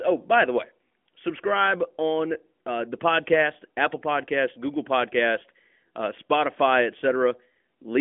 Oh, by the way, subscribe on uh, the podcast, Apple Podcast, Google Podcast, uh, Spotify, etc. Leave